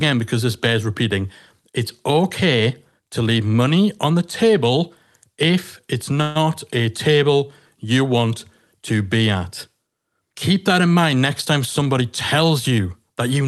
again, because this bears repeating, it's okay to leave money on the table if it's not a table you want to be at. Keep that in mind next time somebody tells you that you